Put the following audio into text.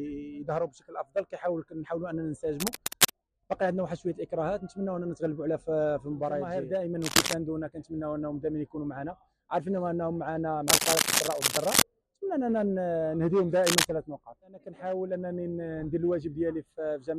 يظهروا بشكل افضل كيحاولوا نحاولوا اننا ننسجموا باقي عندنا واحد شويه الاكراهات نتمنوا اننا نتغلبوا عليها في المباريات الجايه دائما وكيساندونا كنتمنى انهم دائما يكونوا معنا عارفين انهم معنا مع الفريق في السراء والضراء نتمنى اننا نهديهم دائما ثلاث نقاط انا كنحاول انني ندير الواجب ديالي في جميع